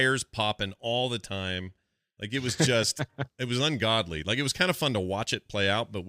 popping all the time. Like it was just, it was ungodly. Like it was kind of fun to watch it play out, but